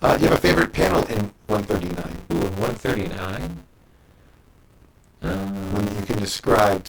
Uh, you have a favorite panel in 139? Ooh, in 139? One that you can describe